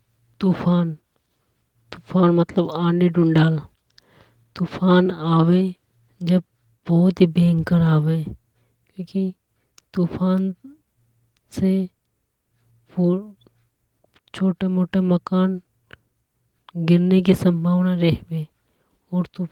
तूफान तूफान मतलब आधी डूडालो तूफान आवे जब बहुत ही भयंकर आवे। क्योंकि तूफान से छोटे मोटे मकान गिरने की संभावना रेवे। और